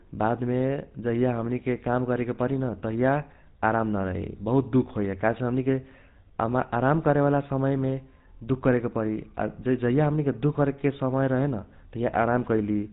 बादमे जहिया हमनीके काम करेके परि न तहिया आराम न रही बहुत दुख होइ काहेसे हमनीके आराम कारेवाला समयमे दुख करेके परि । आ जहिया हमनीके दुख करेके समय रहे न तहिया आराम कैली